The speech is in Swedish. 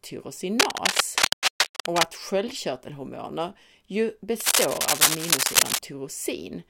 tyrosinas och att sköldkörtelhormoner ju består av aminosyran tyrosin